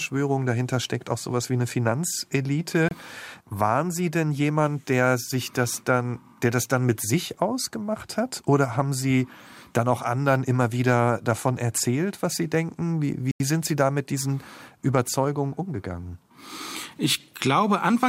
Weltverschwörung, dahinter steckt auch sowas wie eine Finanzelite. Waren Sie denn jemand, der sich das dann, der das dann mit sich ausgemacht hat? Oder haben Sie dann auch anderen immer wieder davon erzählt, was Sie denken? Wie, wie sind Sie da mit diesen Überzeugungen umgegangen? Ich glaube, anfangs